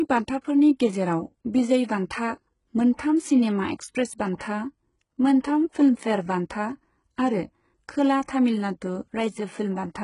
बान्थाफोरनि गेजेराव विजय बान्था, मोनथाम सिनेमा एक्सप्रेस बान्था, मोनथाम फिल्मफेयार बान्था, आरो खोला तामिलनाडु रायजो फिल्म बान्थाबो